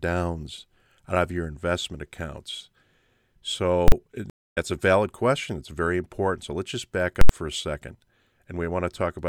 downs out of your investment accounts? So that's a valid question. It's very important. So let's just back up for a second. And we want to talk about